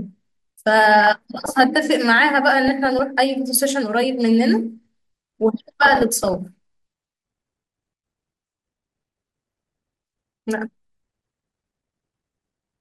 فخلاص هتفق معاها بقى ان احنا نروح اي فوتو سيشن قريب مننا وهي بقى اللي تصور لا